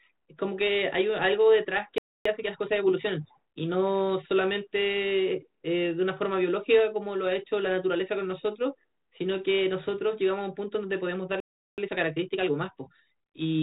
es como que hay un- algo detrás que hace que las cosas evolucionen y no solamente eh, de una forma biológica como lo ha hecho la naturaleza con nosotros, sino que nosotros llegamos a un punto donde podemos darle esa característica a algo más, po. Y